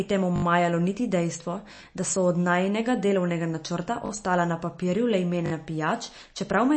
tem omajalo niti dejstvo, da so od najinega delovnega načrta ostala na papirju le imena pijač, čeprav me